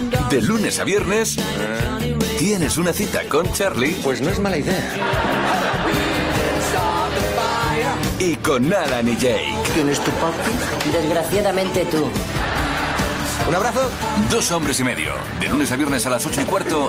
De lunes a viernes, ¿tienes una cita con Charlie? Pues no es mala idea. Y con Alan y Jake. ¿Tienes tu papi? Desgraciadamente tú. ¿Un abrazo? Dos hombres y medio. De lunes a viernes a las 8 y cuarto